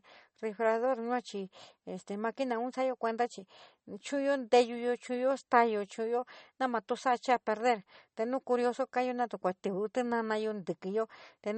refrigerador yua chí máquina nu sa´ayo kuenta chu´uyo nteyuto chuyo satayo, chubuyo namúto sora prender te nu kurios kayó kua tiví thoma laoyo níthiyo te no